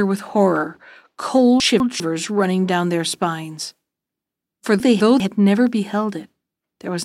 with horror, cold shivers running down their spines. For though they had never beheld it, there was